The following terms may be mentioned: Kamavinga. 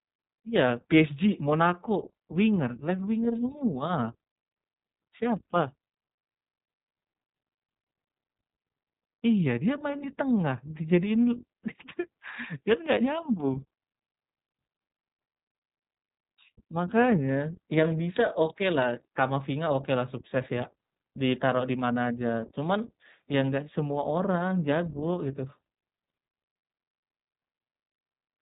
iya PSG Monaco winger left winger semua siapa iya dia main di tengah dijadiin kan nggak nyambung makanya yang bisa oke lah Kamavinga oke lah sukses ya ditaruh di mana aja cuman ya nggak semua orang jago gitu